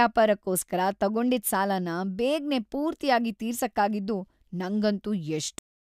ವ್ಯಾಪಾರಕ್ಕೋಸ್ಕರ ತಗೊಂಡಿದ್ ಸಾಲನ ಬೇಗ್ನೇ ಪೂರ್ತಿಯಾಗ್ ತೀರ್ಸಕ್ಕಾಗಿದ್ದು ನಂಗಂತೂ ಎಷ್ಟೋ